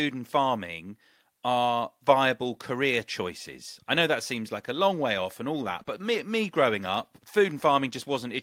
and farming are viable career choices. I know that seems like a long way off and all that, but me, me growing up, food and farming just wasn't. It